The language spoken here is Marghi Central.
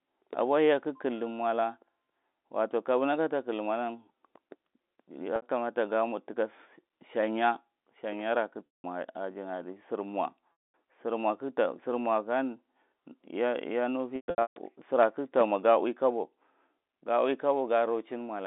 a bohey ka ga kilmola, watau kabuma kata killi molan ya kamata gamo thika shaya shaya raka tomo adi shaya sira kahe tamo ghauwie kabo ga uwei kabo ga rouchin molan